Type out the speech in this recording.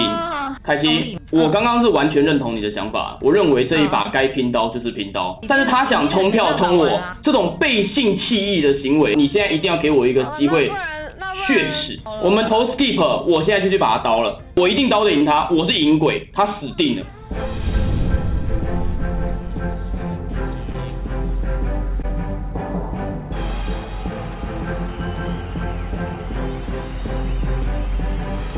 赢。凯西，我刚刚是完全认同你的想法。我认为这一把该拼刀就是拼刀，但是他想冲票冲我，这种背信弃义的行为，你现在一定要给我一个机会血耻。我们投 skip，我现在就去把他刀了，我一定刀得赢他。我是赢鬼，他死定了。